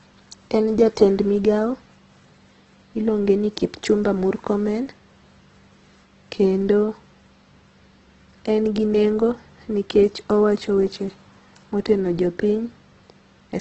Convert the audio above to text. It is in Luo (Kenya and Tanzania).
en jatend migao, iluonge ni Kipchumba Murkomen, kendo en gi nengo nikech owacho weche moteno jopiny e